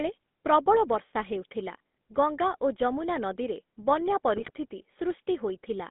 ପ୍ରବଳ ବର୍ଷା ହେଉଥିଲା, ଗଙ୍ଗା ଓ ଯମୁନା ନଦୀରେ ବନ୍ୟା ପରିସ୍ଥିତି ସୃଷ୍ଟି ହୋଇଥିଲା